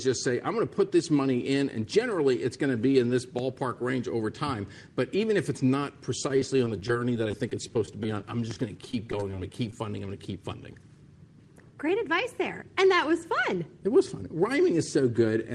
just say, I'm going to put this money in, and generally it's going to be in this ballpark range over time. But even if it's not precisely on the journey that I think it's supposed to be on, I'm just going to keep going. I'm going to keep funding. I'm going to keep funding. Great advice there, and that was fun. It was fun. Rhyming is so good,